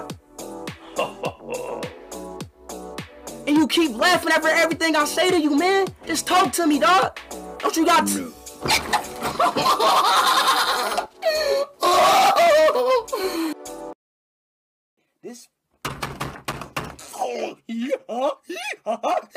and you keep laughing after everything I say to you, man. Just talk to me, dog. Don't you got to? this. Oh, yeah, yeah,